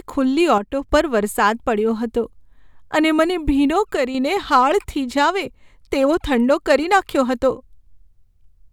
ખુલ્લી ઓટો પર વરસાદ પડ્યો હતો અને મને ભીનો કરીને હાડ થીજાવે તેવો ઠંડો કરી નાખ્યો હતો.